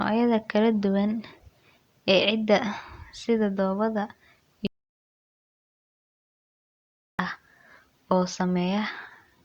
Noocyada kala duwan ee ciidda, sida dhoobada ah oo saameeya